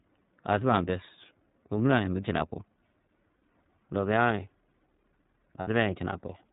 adiba-ã bes, ômure-ã hîmmi činakú. Dobia-ã ni adiba-ã yê činakú,